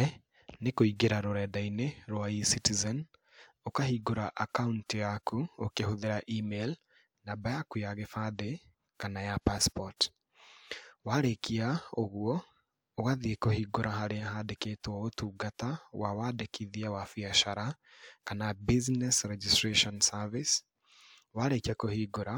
nĩ kũingĩra rũrenda-inĩ rwa E-Citizen. Ũkahingũra account yaku ũkĩhũthĩra email, namba yaku ya gĩbandĩ kana ya passport. Warĩkia ũguo, ũgathiĩ kũhingũra harĩa handĩkĩtwo ũtungata wa wandĩkithia wa biacara kana Business Registration Service. Warĩkia kũhingũra